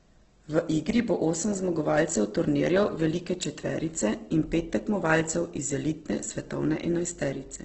V igri bo osem zmagovalcev turnirjev velike četverice in pet tekmovalcev iz elitne svetovne enajsterice.